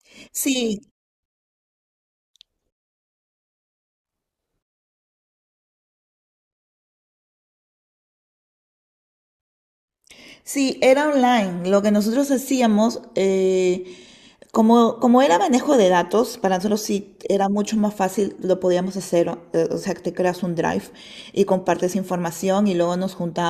Sí, Sí, era online. Lo que nosotros hacíamos, eh, como, como era manejo de datos, para nosotros sí era mucho más fácil, lo podíamos hacer, o eh, o sea, que te creas un drive y compartes información y luego nos juntábamos